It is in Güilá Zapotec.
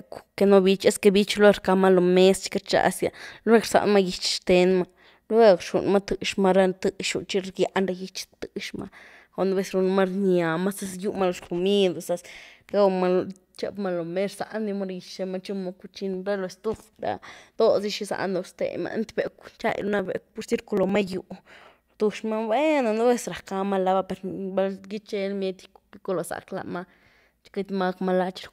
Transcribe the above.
que no bich es que bich luegh rkáma loh mez txi queity rchy-glazdia´ lueg rzánmah guitx xtenma, lueg rxunyma ra thëxma tëxyu chi ryan ra gytx tëxma o nu vez runma rniama zas gyuma lo xcomidu, zas gawma, chep´ ma lo mez rzandi ma ra gitx xtenma, ra lo estuf ra, do si xi gyzanu stenmani, einty becw txay ru na’ becw pur zi rculoh ma yúh rdush ma bueno nu vez rak ga ma nla va per val gy chiel mieti´gyculoo zak la mah chi queity ma gak ma la, txi